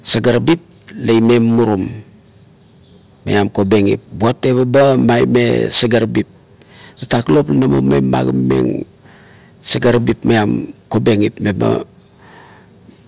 sagarabip lo ime murum, maiam kobengip, buat tevaba maime sagarabip. Tatak lop la namo maime magimameng sagarabip maiam kobengip meba